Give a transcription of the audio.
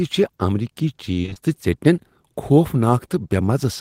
چھ امریکی چیز تہٕ ژیٚٹنٮ۪ن خوفناک تہٕ بےٚ مزٕ